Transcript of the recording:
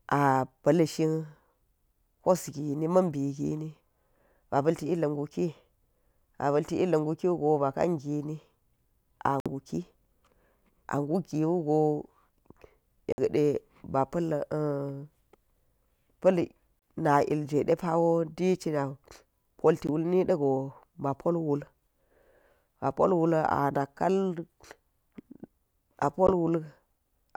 A ba̱l shin kosgini ma̱n bi gini ba ba̱lti ilga̱nguki a ba̱lti ilga̱ nguki wu go ba kan gini a nguki, a nguk ngi wugo yek de ba pa̱l pa̱l na iljwe de paw oni ci nan polti wul nida̱ go ba pol wul, ba polwul a nakkan, a pol wul